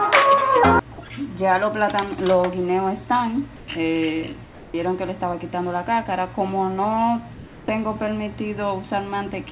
los, platan los guineos están. Eh, vieron que le estaba quitando la cáscara. Como no tengo permitido usar mantequilla